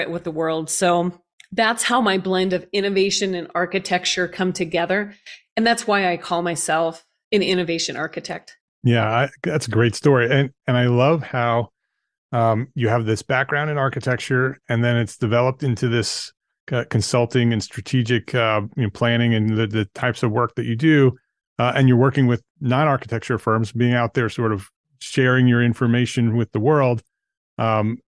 it with the world. So that's how my blend of innovation and architecture come together. And that's why I call myself an innovation architect. Yeah, I, that's a great story. And and I love how um, you have this background in architecture, and then it's developed into this uh, consulting and strategic uh, you know, planning and the, the, types of work that you do. Uh, and you're working with non architecture firms, being out there sort of sharing your information with the world. Um,